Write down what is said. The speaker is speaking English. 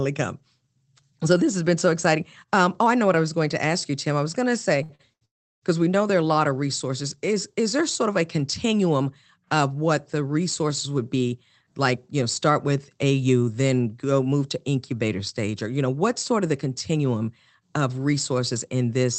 come. So this has been so exciting. Um, oh, I know what I was going to ask you, Tim. I was going to say because we know there are a lot of resources. Is is there sort of a continuum of what the resources would be? Like you know, start with AU, then go move to incubator stage, or you know, what's sort of the continuum of resources in this